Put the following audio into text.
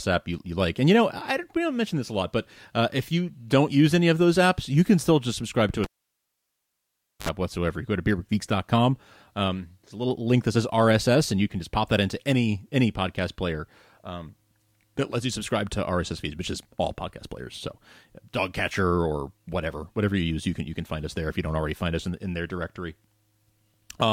app you, you, like. And you know, I, we don't mention this a lot, but uh, if you don't use any of those apps, you can still just subscribe to app whatsoever. You go to beergeeks.com. Um, it's a little link that says RSS, and you can just pop that into any any podcast player. Um, that lets you subscribe to RSS feeds, which is all podcast players. So, DoggCatcher or whatever, whatever you use, you can you can find us there if you don't already find us in, in their directory. Um,